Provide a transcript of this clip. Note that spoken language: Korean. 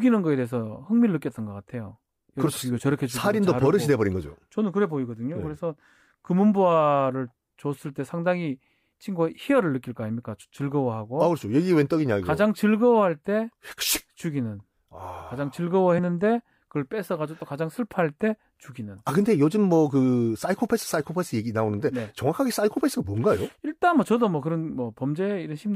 죽이는 거에 대해서 흥미를 느꼈던 것 같아요. 그렇죠. 죽이고 저렇게 죽이고 살인도 자르고. 버릇이 돼버린 거죠. 저는 그래 보이거든요. 네. 그래서 금은보화를 그 줬을 때 상당히 친구가 희열을 느낄 거 아닙니까? 즐거워하고. 아 그렇죠. 여기 웬 떡이냐 이거. 가장 즐거워할 때 죽이는. 아... 가장 즐거워했는데 그걸 뺏어가지고 또 가장 슬퍼할 때 죽이는. 아, 근데 요즘 뭐 그 사이코패스, 사이코패스 얘기 나오는데 네. 정확하게 사이코패스가 뭔가요? 일단 뭐 저도 뭐 그런 뭐 범죄 이런 심리